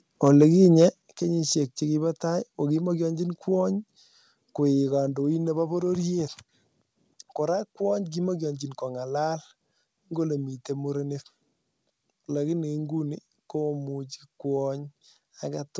olikinye ih kenyisiek chekibo tai kokimokoanchin kuany koek kandoin nebo bororiet kora kuany ih kokimokoanchin kong'alal en olemiten murenik lakini inguni komuchi kuony agetugul